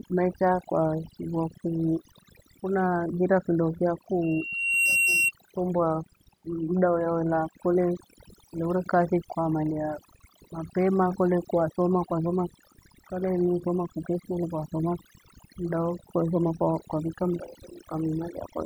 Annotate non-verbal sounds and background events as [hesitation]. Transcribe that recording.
mecha kwashigwa kunaghira vindo vyaku [hesitation] vyakusumbua mda uya welaa kole kuure kathi kwamalia mapema kole kwa thoma, kwathoma kale ni soma kuika shule, kwathoma kwaika, unda methoma ukamimalia kwaghenda